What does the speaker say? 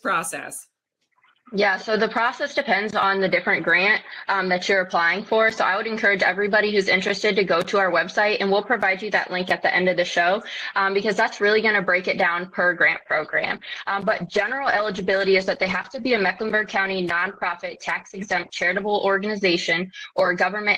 process? Yeah, so the process depends on the different grant um, that you're applying for. So I would encourage everybody who's interested to go to our website and we'll provide you that link at the end of the show um, because that's really going to break it down per grant program. Um, but general eligibility is that they have to be a Mecklenburg County nonprofit tax exempt charitable organization or government